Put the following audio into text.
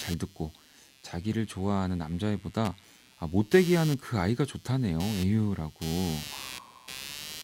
잘 듣고 자기를 좋아하는 남자애보다 아, 못되게 하는 그 아이가 좋다네요. 에휴라고.